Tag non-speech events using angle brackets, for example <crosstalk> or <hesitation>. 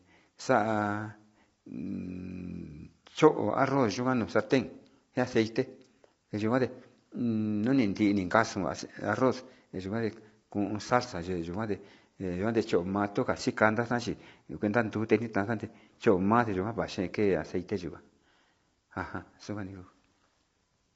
xa'a <hesitation> xho'o arroz yikuan no'o salten aceite niyikuan ndee <hesitation> neti nikaxu arroz yikuande kon salsa ndeyukande yuu yeyikuan nde'e he yukan xhikanda xaxhi kutan nditan chi kuanta ndute ndajante cho'o ma'a manjen chokan yukande aceite yikuan ajan xunjan nijun.